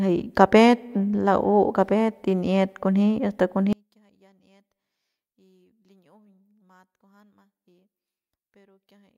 jay kapet la'u kapet y n'iat kunji asta kunji kiajay ya ni'iat y lin'iujuñ mat kunjanma y pero kiajay